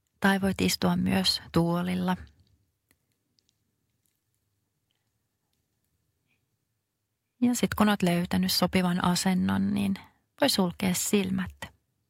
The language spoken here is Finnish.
tai voit istua myös tuolilla. Ja sitten kun olet löytänyt sopivan asennon, niin voi sulkea silmät.